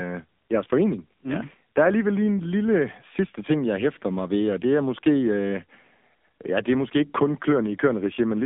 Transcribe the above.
øh, jeres forening. Mm. Ja. Der er alligevel lige en lille sidste ting, jeg hæfter mig ved, og det er måske... Øh, Ja, det er måske ikke kun kløerne i kørende regi, men lige